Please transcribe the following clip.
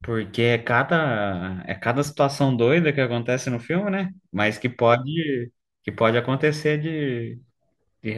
porque é cada, é cada situação doida que acontece no filme, né? Mas que pode, que pode acontecer de, de